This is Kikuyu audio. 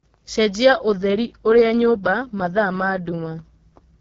cenjia ũtheri ũrĩa nyũmba mathaa ma nduma